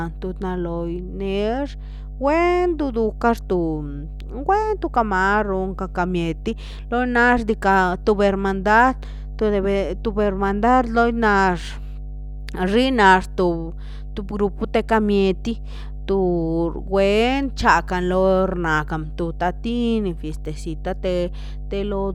do loi nex wendo du kax to wen ka tu maro wenka ka mieti donax tika dad to ber to ber nar loi na xin laxto to wen cha kalor wakan tu ta tini fiestecita de lo